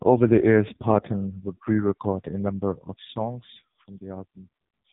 Over the years, Parton would re-record a number of the songs from the album.